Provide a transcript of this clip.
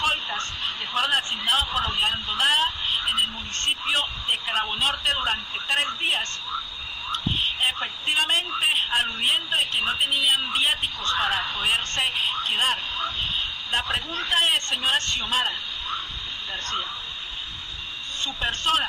escoltas que fueron asignados por la Unidad abandonada en el municipio